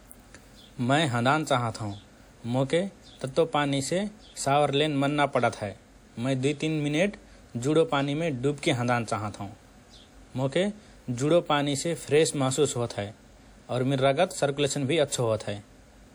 मए हँदान चाहत हओं । मोके तत्तो पानीसे सावर लेन मन ना पडत हए । मए दुई तीन मिनेट जुडो पानीमे डुबके हँदान चाहत हओ । मोके जुडो पानीसे फ्रेस महसुस होत हए और मिर रगत सर्कुलेसन भि अच्छो होत हए ।